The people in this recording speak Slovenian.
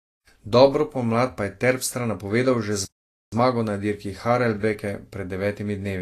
Dobro pomlad pa je Terpstra napovedal že z zmago na dirki Harelbeke pred devetimi dnevi.